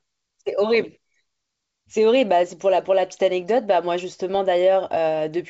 c'est horrible. C'est horrible. Bah, c'est pour la, pour la petite anecdote, bah, moi justement d'ailleurs, euh, depuis